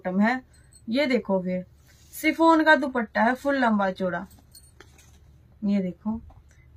bottom है ये देखो फिर सिफोन का दुपट्टा है फुल लंबा चौड़ा ये देखो